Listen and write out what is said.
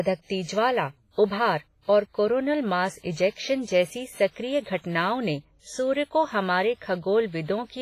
धधकती ज्वाला, ऊभार, और कोरोनल मास इजेक्शन जैसी सक्रिय घटनाओं ने सूर्य को हमारे खगोलविदों की